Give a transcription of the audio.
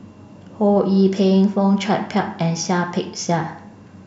Ho Yee Ping Fong Chong Pik and Seah Peck Seah